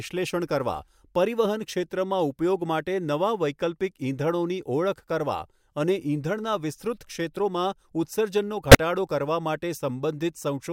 વિશ્લેષણ કરવા, પરિવહન ક્ષેત્રમાં ઉપયોગ માટે નવા વૈકલ્પિક ઇંધણોની ઓળખ કરવા અને ઇંધણનાં વિસ્તૃત ક્ષેત્રોમાં ઉત્સર્જનનો ઘટાડો કરવા માટે સંબંધિત